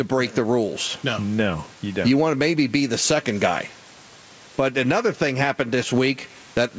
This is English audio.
break the rules. No. No, you don't. You want to maybe be the second guy. But another thing happened this week that